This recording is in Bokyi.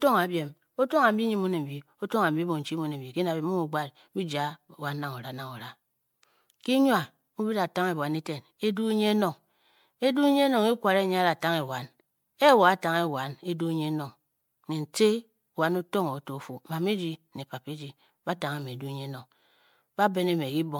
o-tong ng a biem, o-tong ng a mbyi nyi mu ne mbyi, o tongh a mbyi bonchi mu ne mbyi ke na. byi mu mu gbaad byil ja wan nang o ra nang o ra. kyi-nwa mu bi da tanghe bwan eten eduu nyi enong, eduu nyin enong e kware nyi a da tanghe wan, e-e wo a- tanghe wan eduu nyi enong, nentci wan o tong to o-fu, mama eji ne papa eji ba-tanghe mme edu nyi enong, ba-be ne me kibong,